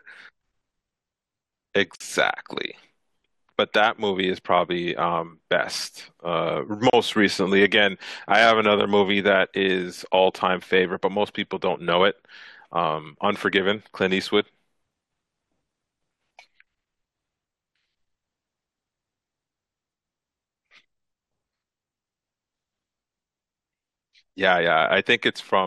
exactly. But that movie is probably um, best. Uh, most recently, again, I have another movie that is all-time favorite, but most people don't know it. Um, Unforgiven, Clint Eastwood. Yeah, yeah. I think it's from